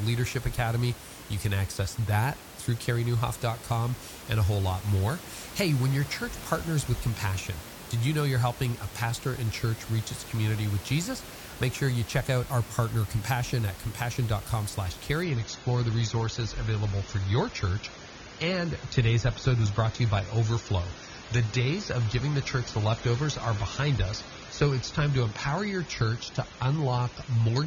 Leadership Academy. You can access that through careynieuwhof.com and a whole lot more. Hey, when your church partners with compassion, did you know you're helping a pastor and church reach its community with Jesus? Make sure you check out our partner Compassion at compassion.com slash carey and explore the resources available for your church. And today's episode was brought to you by Overflow. The days of giving the church the leftovers are behind us, so it's time to empower your church to unlock more